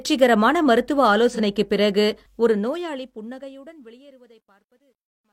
வெற்றிகரமான மருத்துவ ஆலோசனைக்குப் பிறகு ஒரு நோயாளி புன்னகையுடன் வெளியேறுவதைப் பார்ப்பது